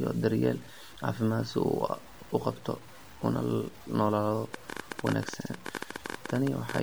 iyo daryeel caafimaad si uu u soo kabto una noolaado nolol wanaagsan. Tani waxay